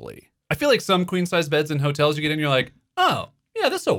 equally. I feel like some queen size beds in hotels you get in, you're like, oh yeah, this will